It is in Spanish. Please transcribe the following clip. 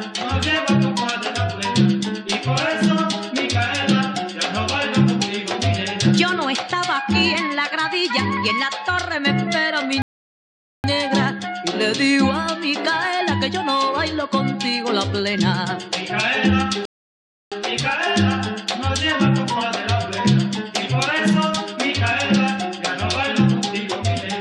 no lleva tu madre la plena. Y por eso, Micaela, yo no bailo contigo, mi nena. Yo no estaba aquí en la gradilla y en la torre me espera mi negra. Y le digo a Micaela que yo no bailo contigo la plena. Micaela, Micaela.